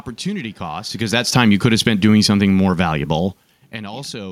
opportunity cost because that's time you could have spent doing something more valuable, and also